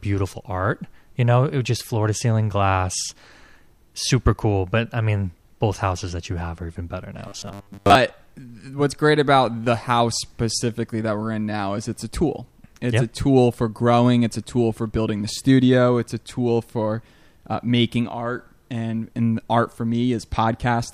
beautiful art. You know, it was just floor to ceiling glass. Super cool, but I mean, both houses that you have are even better now, so. But what's great about the house specifically that we're in now is it's a tool. It's yep. a tool for growing. It's a tool for building the studio. It's a tool for uh, making art. And, and art for me is podcasting.